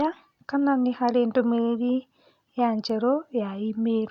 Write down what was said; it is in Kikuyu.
kana nĩ harĩ ndũmĩrĩri ya njerũ ya i-mīrū